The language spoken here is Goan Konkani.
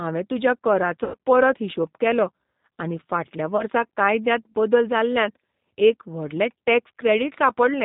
हांवें तुज्या कराचो परत हिशोब केलो आनी फाटल्या वर्सा कायद्यांत बदल जाल्ल्यान एक व्हडलें टॅक्स क्रेडिट सांपडलें.